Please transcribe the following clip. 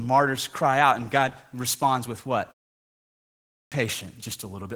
martyrs cry out, and God responds with what? patient just a little bit